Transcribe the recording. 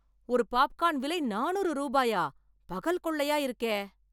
ஒரு பாப்கான் விலை நானூறு ரூபாயா பகல் கொள்ளையா இருக்கே.